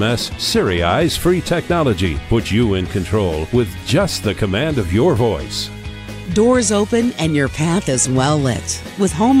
Eyes free technology puts you in control with just the command of your voice. Doors open and your path is well lit with HomeLink.